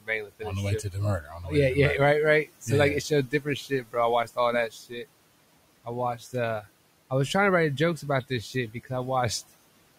surveillance on the way to the murder. On the way, yeah, yeah, murder. right, right. So yeah. like it showed different shit, bro. I watched all that shit. I watched. uh I was trying to write jokes about this shit because I watched.